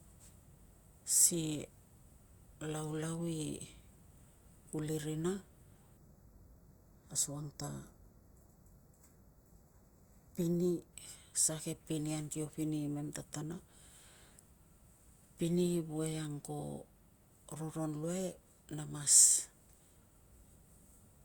Si laulau i kuli rina, asukang ta pini, sa ka ke pini an kio pini imem tatana pini voiang ko roron luai na mas